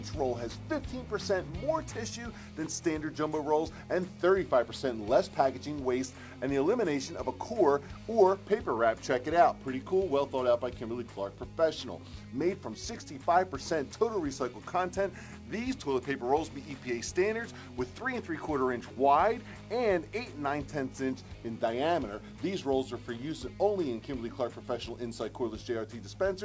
Each roll has 15% more tissue than standard jumbo rolls and 35% less packaging waste and the elimination of a core or paper wrap. Check it out. Pretty cool, well thought out by Kimberly Clark Professional. Made from 65% total recycled content, these toilet paper rolls meet EPA standards with 3 and 3 quarter inch wide and 8 and 9 tenths inch inch in diameter. These rolls are for use only in Kimberly-Clark Professional In-Sight Coreless JRT dispensers,